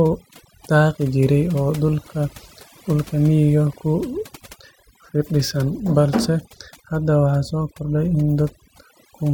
u daaqi jiray oo dhulka miyiga ku firdhisan balse hadda waxaa soo kordhay in dadku